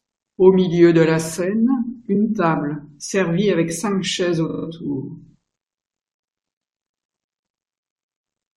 Au milieu de la scène, une table servie avec cinq chaises autour.